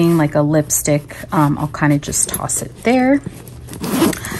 like a lipstick um, I'll kind of just toss it there